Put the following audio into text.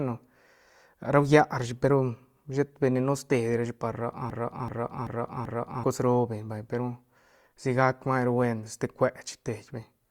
bueno rauya rashi pe ru shet venenos te rashi par cos roo beñ vay pe ru sigac mas ru buen ste cue chi tei beñ